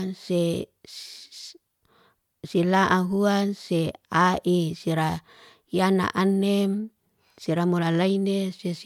si si la'an huwan, si a'i, sira yana anem, sira mulalaine, si